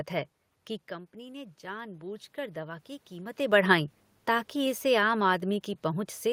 है कि कंपनी ने जानबूझकर दवा की कीमतें बढ़ाईं, ताकि इसे आम आदमी की पहुँच से